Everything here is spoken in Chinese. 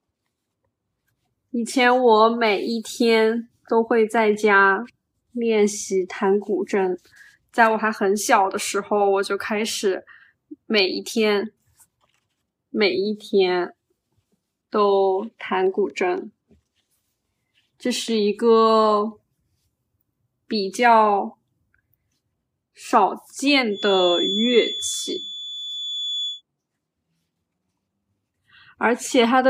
以前我每一天都会在家练习弹古筝。在我还很小的时候，我就开始每一天、每一天都弹古筝。这是一个比较少见的乐器，而且它的